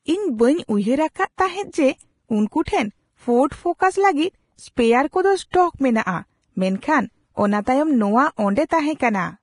ᱤᱧ ᱵᱟᱹᱧ ᱩᱭᱦᱟᱹᱨ ᱟᱠᱟᱫ ᱛᱟᱦᱮᱸᱜ ᱡᱮ ᱩᱱᱠᱩ ᱴᱷᱮᱱ ᱯᱷᱳᱨᱰ ᱯᱷᱳᱠᱟᱥ ᱞᱟᱹᱜᱤᱫ ᱥᱯᱮᱭᱟᱨ ᱠᱚᱫᱚ ᱥᱴᱚᱠ ᱢᱮᱱᱟᱜᱼᱟ ᱢᱮᱱᱠᱷᱟᱱ ᱚᱱᱟ ᱛᱟᱭᱚᱢ ᱱᱚᱣᱟ ᱚᱸᱰᱮ ᱛᱟᱦᱮᱠᱟᱱᱟ ᱾